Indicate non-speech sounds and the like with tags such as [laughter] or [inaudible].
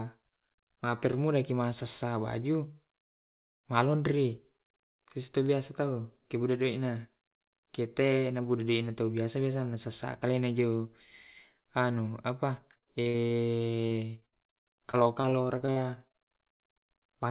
[unintelligible] ma sessa baju na laundry wi biasa tau kebuda doina. kete na buda taina tebiasa ma sessa kalenejo anu apa [hesitation] kalo anu anu raka